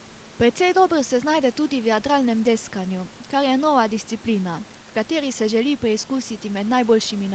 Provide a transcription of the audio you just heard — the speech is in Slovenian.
Precej dobro se znajde tudi v jadralnem deskanju, kar je nova disciplina, v kateri se želi preizkusiti med najboljšimi